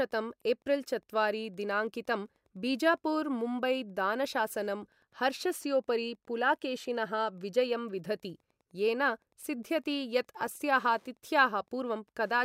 April चत्वारि दिनाङ्कितं, बीजापुर मुम्बई दानशासनं हर्षस्योपरि पुलाकेशिनः विजयम् विधति, येन सिद्ध्यति यत् अस्याः तिथ्याः पूर्वं